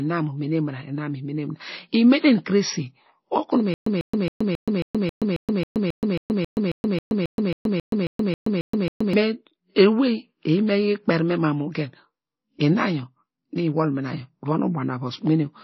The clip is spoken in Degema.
ina mene nunia, ina mi menen nuria, imenen krese, okunu mi ewey eyi me yi kperi me ma mu ina vom ubo na